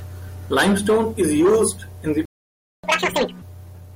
Limestone is used in the production of cement.